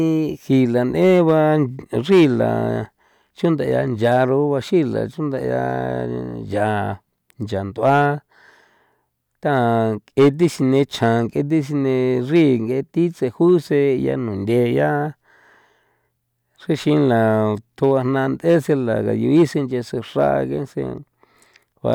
ji la n'en ba taxri la chunda 'ia ncharo xi la chundaꞌia ya ncha nd'ua tang'e thi sine chjan ng'e thi sine nchri ng'e thi tseju sen ya nunthe ya xexin la ndꞌua na nd'esen la gayu isen nche sen xra gesen